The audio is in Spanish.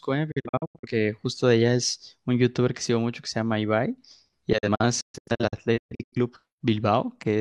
eh, Bilbao, porque justo de allá es un youtuber que sigo mucho que se llama Ibai. Y además está el Athletic Club Bilbao, que